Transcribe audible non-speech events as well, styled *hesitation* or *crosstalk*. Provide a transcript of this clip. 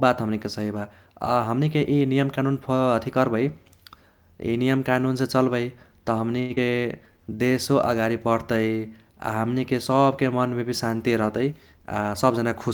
बात हमनीके सही बा । अ हमनीके इ नियम कानून *hesitation* अथि कर्बै इ नियम कानूनसे चल्बै त हमनीके देशो आगारि बढ़्तै आ हमनीके सबके मनमे भी सान्ती रहतै आ सब जाना